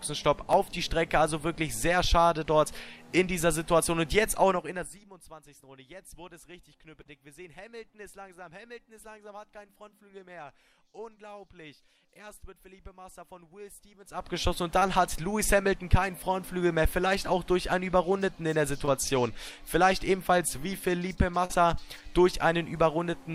Boxenstopp auf die Strecke. Also wirklich sehr schade dort in dieser Situation und jetzt auch noch in der 27. Runde. Jetzt wurde es richtig knüppeldick. Wir sehen, Hamilton ist langsam, Hamilton ist langsam, hat keinen Frontflügel mehr. Unglaublich. Erst wird Felipe Massa von Will Stevens abgeschossen und dann hat Lewis Hamilton keinen Frontflügel mehr. Vielleicht auch durch einen Überrundeten in der Situation. Vielleicht ebenfalls wie Felipe Massa durch einen Überrundeten